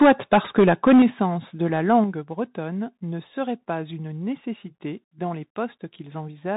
Soit parce que la connaissance de la langue bretonne ne serait pas une nécessité dans les postes qu’ils envisagent